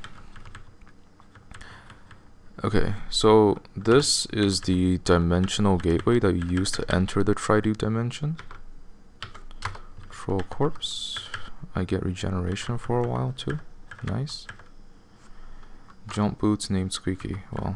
Okay, so this is the dimensional gateway that you use to enter the tridude dimension full corpse. I get regeneration for a while too. Nice. Jump boots named Squeaky. Well,